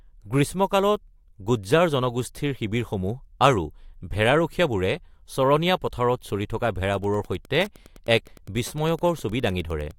গ্ৰীষ্মকালত গুজ্জাৰ জনগোষ্ঠীৰ শিবিৰসমূহ আৰু ভেড়াৰখীয়াবোৰে চৰণীয়া পথাৰত চৰি থকা ভেড়াবোৰৰ সৈতে এক বিষ্ময়কৰ ছবি দাঙি ধৰে।